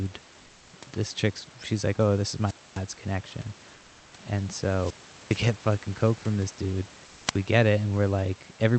This chick's she's like, "Oh, this is my dad's connection." And so get fucking coke from this dude. We get it, and we're like,